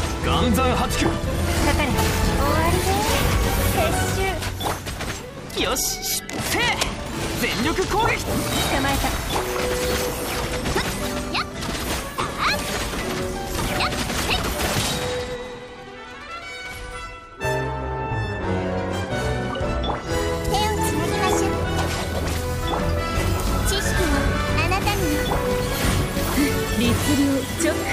よしせ全力攻撃捕まえた